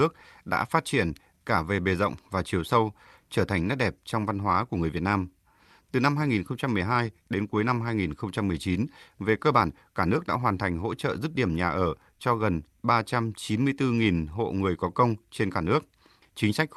nước đã phát triển cả về bề rộng và chiều sâu, trở thành nét đẹp trong văn hóa của người Việt Nam. Từ năm 2012 đến cuối năm 2019, về cơ bản, cả nước đã hoàn thành hỗ trợ dứt điểm nhà ở cho gần 394.000 hộ người có công trên cả nước chính sách